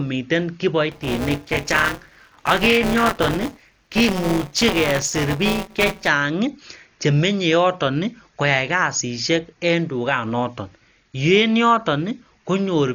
komiten kibaitinik chechang' akeng' yoton komuchen kesir biik chechang' chemenyei yoton koyai kasisek eng' tuganoto eng' yoton konyor